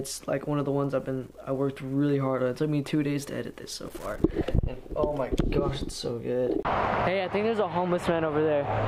it's like one of the ones I've been I worked really hard on. It took me two days to edit this so far, and oh my gosh, it's so good. Hey, I think there's a homeless man over there.